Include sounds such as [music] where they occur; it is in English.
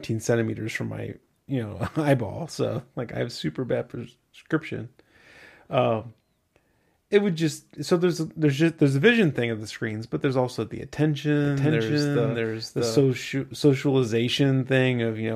13 centimeters from my you know [laughs] eyeball. So like I have super bad prescription. Um, it would just so there's there's just there's a vision thing of the screens, but there's also the attention. There's the the social socialization thing of you